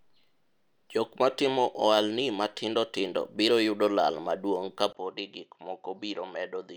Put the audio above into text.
jok matimo ohalni matindo tindo biro yudo lal maduong' kapo ni gik moko biro medo dhi